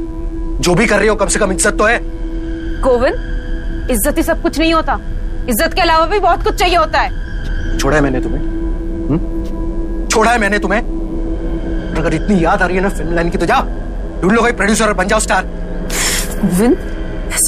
जो भी कर रहे हो कम से कम इज्जत तो है गोविंद इज्जत ही सब कुछ नहीं होता इज्जत के अलावा भी बहुत कुछ चाहिए होता है छोड़ा है मैंने तुम्हें हुँ? हम्म? छोड़ा है मैंने तुम्हें अगर इतनी याद आ रही है ना फिल्म लाइन की तो जा ढूंढ लो भाई प्रोड्यूसर और बन जाओ स्टार गोविंद ऐसा